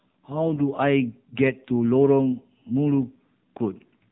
how do I get to Lorong Melukut